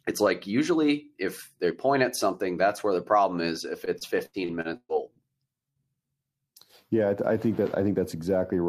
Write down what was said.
It's like usually if they point at something, that's where the problem is. If it's 15 minutes old. Yeah, I think that I think that's exactly